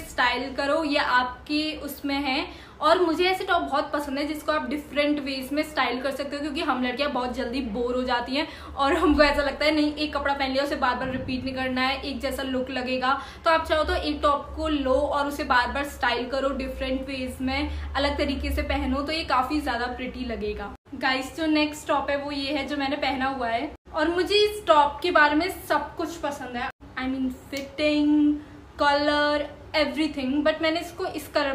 style करो ये आपके उसमें है और मुझे ऐसे टॉप बहुत पसंद है जिसको आप डिफरेंट वेज में स्टाइल कर सकते हो क्योंकि हम लड़कियाँ बहुत जल्दी बोर हो जाती हैं और हमको ऐसा लगता है नहीं एक कपड़ा पहन लिया उसे बार बार रिपीट नहीं करना है एक जैसा लुक लगेगा तो आप चाहो तो एक टॉप को लो और उसे बार बार स्टाइल करो डिफरेंट वेज में अलग तरीके से पहनो तो ये काफ़ी ज़्यादा प्रिटी लगेगा गाइस जो नेक्स्ट टॉप है वो ये है जो मैंने पहना हुआ है और मुझे इस टॉप के बारे में सब कुछ पसंद है I mean fitting colour everything but मैंने इसको इस कलर